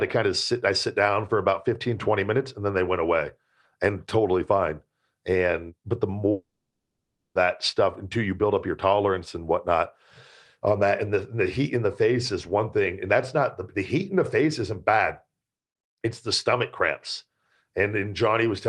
to kind of sit. I sit down for about 15, 20 minutes, and then they went away, and totally fine. And but the more that stuff until you build up your tolerance and whatnot on that, and the, and the heat in the face is one thing, and that's not the, the heat in the face isn't bad. It's the stomach cramps. And, and Johnny was